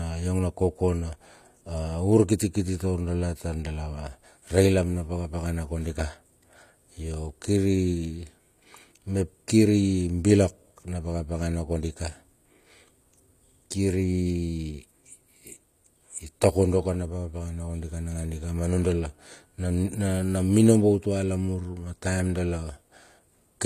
na yong kokono na a urkitikiti taur dala taur dala reilam na pakapakana kodika. Yo kiri mep kiri bilak na pakapakana kodika. Kiri, i takodo ka na pakapakana kodika nagadika manudala na na na mino bo utualamur ma taem dala